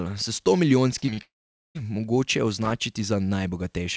s stomilijonskimi mogoče označiti za najbogatejšega.